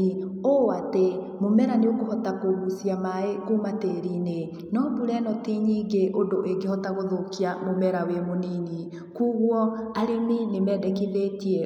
ũũ ati mũmera nĩ ũkũhota kũgucia maĩ kũma tĩĩri-inĩ no mbũra ĩno tinyingĩ ũndo ĩngĩhota gũthũkia mũmera wĩmũnini. Kwoguo arĩmi nĩmendekithĩtio